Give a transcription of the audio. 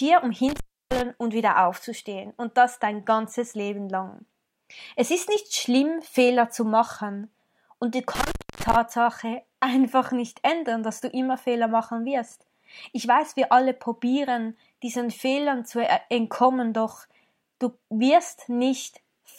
hier, um hinzufallen und wieder aufzustehen und das dein ganzes Leben lang. Es ist nicht schlimm, Fehler zu machen und du kannst Tatsache einfach nicht ändern, dass du immer Fehler machen wirst. Ich weiß, wir alle probieren, diesen Fehlern zu e-, entkommen, doch Du wirst nicht